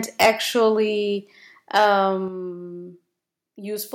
actually um, useful